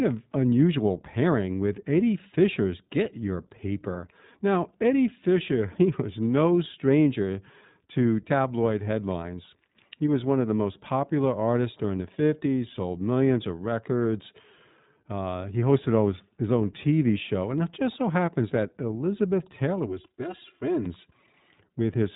of unusual pairing with Eddie Fisher's Get Your Paper. Now, Eddie Fisher, he was no stranger to tabloid headlines. He was one of the most popular artists during the 50s, sold millions of records, uh, he hosted his, his own TV show, and it just so happens that Elizabeth Taylor was best friends with his